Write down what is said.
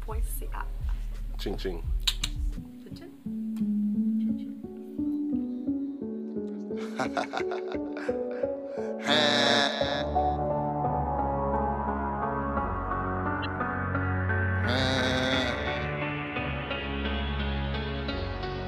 Ching ching.